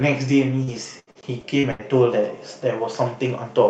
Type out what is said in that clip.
next day only he he came and told that there was something on top